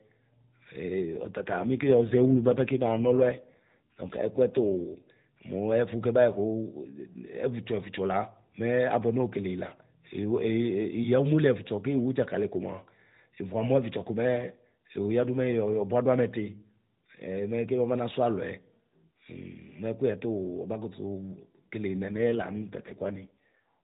ɔtataa mikiyɔʒɛ ulu bapɛ kibaa nɔluɛ. Dɔŋk ɛkʋɛ tuu muɛfu kɛbayɛku: ɛvʋtsɔ ɛvʋtsɔ la mɛɛ abuɛ nokekele yila Eli iyɔ omoli ɛvɔtsɔ kiωu dɩakali komua, ivuamɔ ɛvutsɔ komɛɛ Ɛyoyɔdu mɛyɔyɔbuadu amɛti ɛɛ mɛ kimana sualɔelɛ. mɛkuyɛ tuʋɔba kutu kele nɛnɛɛ la tatɛkuani.